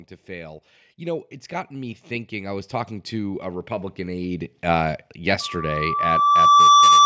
to fail. You know, it's gotten me thinking. I was talking to a Republican aide uh, yesterday at at the Senate